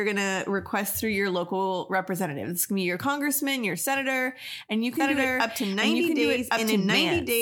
going to request through your local representative. It's going to be your congressman, your senator, and you can do it up to 90 days in advance